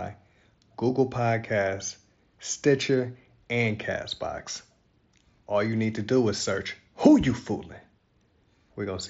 Google Podcasts, Stitcher, and Castbox. All you need to do is search Who You Fooling. We're going to see